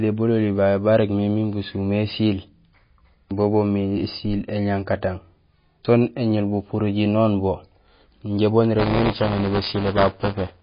bololi babé barégmé busumé ésiil bo boomé ésiil éñankatang soon éñul bucaŋéni noon bo injé bo nirégmé nicaméné do basilé babu pépé.